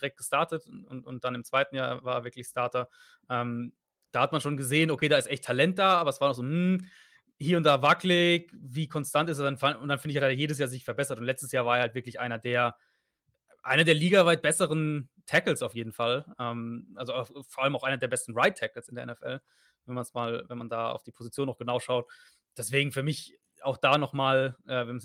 direkt gestartet und, und dann im zweiten Jahr war er wirklich Starter. Ähm, da hat man schon gesehen, okay, da ist echt Talent da, aber es war noch so, hm, hier und da wackelig, wie konstant ist er dann? Und dann finde ich, hat er jedes Jahr sich verbessert. Und letztes Jahr war er halt wirklich einer der, einer der ligaweit besseren Tackles auf jeden Fall. Ähm, also auf, vor allem auch einer der besten Right Tackles in der NFL, wenn man es mal, wenn man da auf die Position noch genau schaut. Deswegen für mich auch da nochmal, äh, wir haben es